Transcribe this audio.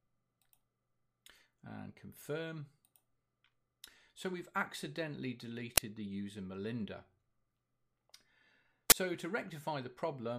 and confirm. So we've accidentally deleted the user Melinda. So to rectify the problem,